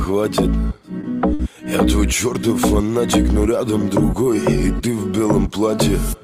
хватит Я твой чертов фанатик, но рядом другой И ты в белом платье